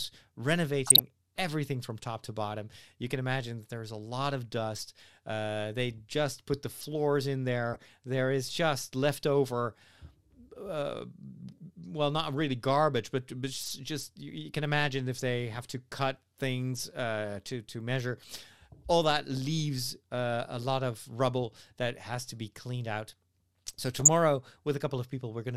renovating everything from top to bottom. You can imagine that there's a lot of dust. Uh, they just put the floors in there. There is just leftover. Uh, well, not really garbage, but, but just, you, you, can imagine if they have to cut things uh, to to measure, all that leaves uh, a lot of rubble that has to be cleaned out. So tomorrow, with a couple of people, we're going